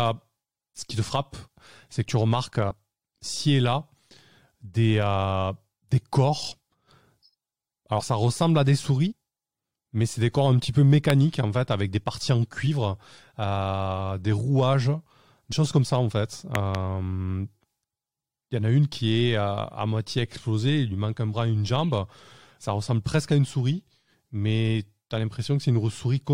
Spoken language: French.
euh, ce qui te frappe, c'est que tu remarques euh, ci et là des, des corps. Alors ça ressemble à des souris, mais c'est des corps un petit peu mécaniques en fait, avec des parties en cuivre, des rouages, des choses comme ça en fait. Il y en a une qui est à moitié explosée, il lui manque un bras et une jambe. Ça ressemble presque à une souris, mais tu as l'impression que c'est une souris